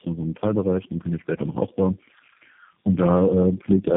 erstmal so einen Teilbereich, den könnt ihr später noch ausbauen. Und da äh, pflegt ihr